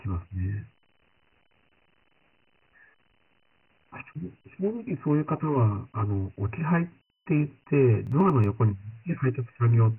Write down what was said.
ますね。正正直そういう方は、あの、置き配って言って、ドアの横に配達完了っ